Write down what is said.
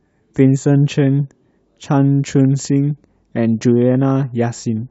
Vincent Cheng Chan Chun Sing and Juliana Yasin